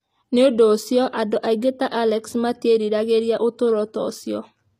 Nĩ ũndũ ũcio, andũ aingĩ ta Alex matiĩriragĩria ũtũũro ta ũcio.